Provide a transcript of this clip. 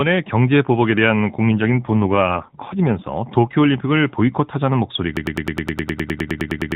경제 보복에 대한 국민적인 분노가 커지면서 도쿄올림픽을 보이콧하자는 목소리가